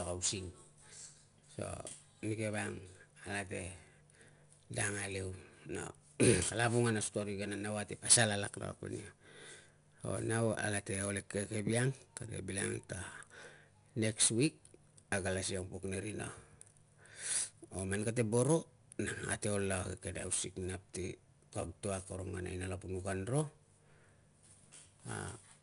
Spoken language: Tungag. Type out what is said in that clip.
taka using. So, nike vang alate dang aliu na kala vunga na story ke na nau ate pasal alak lakat kulina o nau alate ol eke e keviang. Kate bilangang ta next week, kag ala siang pok ane rina o man kate boro, nang ate ol lakak eke nei hausik nap ti kag to akorong man a aina lapun kan ro,